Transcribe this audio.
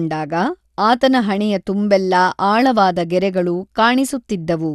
ಆತನ ಹಣೆಯ ತುಂಬೆಲ್ಲಾ ಆಳವಾದ ಗೆರೆಗಳು ಕಾಣಿಸುತ್ತಿದ್ದವು.